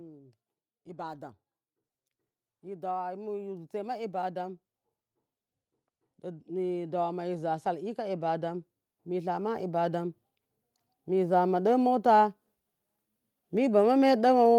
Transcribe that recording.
ibadudan yudu tisemaibadan miduwa ka mizasall ka ibaduin mi lama ibadan mizama ɗe motu mi ba mame ɗamo